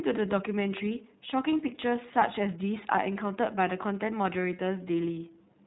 to the documentary shocking pictures such as these are encountered by the content moderators daily